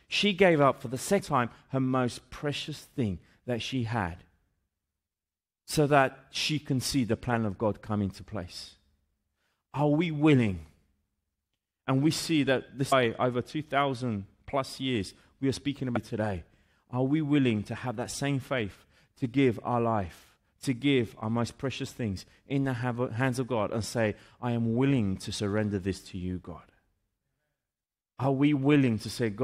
She gave up for the second time her most precious thing that she had so that she can see the plan of God come into place. Are we willing? And we see that this why over 2,000 plus years we are speaking about today. Are we willing to have that same faith to give our life to give our most precious things in the hands of God and say, I am willing to surrender this to you, God? Are we willing to say,